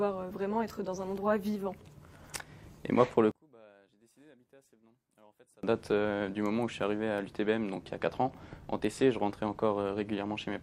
pouvoir vraiment être dans un endroit vivant. Et moi, pour le coup, bah, j'ai décidé d'habiter à Sévenon. Alors en fait, ça date euh, du moment où je suis arrivé à l'UTBM, donc il y a 4 ans. En TC, je rentrais encore euh, régulièrement chez mes